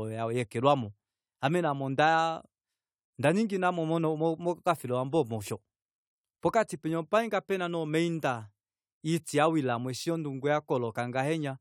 yaekelwamo ame naame onda ninginamo mokafilambo omo osho pokati penya opahangika nee pena omainda oiti yawilambo eshi ondungu yakahovoloka ngahenya